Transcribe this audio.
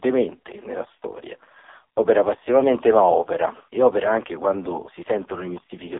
potentemente nella storia opera passivamente ma opera e opera anche quando si sentono le mistificazioni